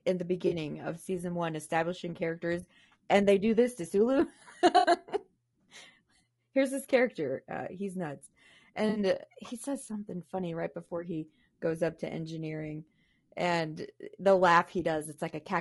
in the beginning of season one establishing characters, and they do this to Sulu. Here's his character. Uh, he's nuts. And he says something funny right before he goes up to engineering. And the laugh he does, it's like a cackle.